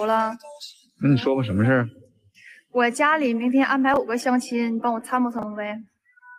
了，那你说吧，什么事儿？我家里明天安排五个相亲，你帮我参谋参谋呗。